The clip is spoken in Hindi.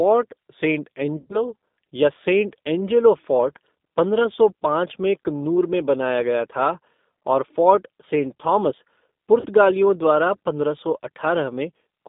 फ़ोर्ट सेंट एंजेलो या सेंट एंजेलो फ़ोर्ट पंद्रह सौ पाँच में कन्नूर में बनाया गया था और फ़ोर्ट सेंट थॉमस पुर्तगालियों द्वारा पंद्रह सौ अठारह में